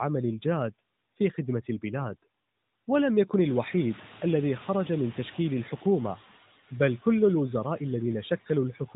العمل الجاد في خدمة البلاد. ولم يكن الوحيد الذي خرج من تشكيل الحكومة بل كل الوزراء الذين شكلوا الحكومة